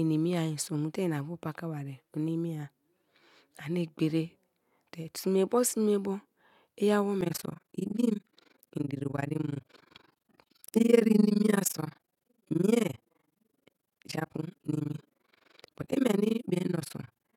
inimiya i so mu te ina bu paka barie inimiya ani gberi te smebo smebo i awome so ibim i diri wari mu, i yeri i nimiya so mie japu nimi,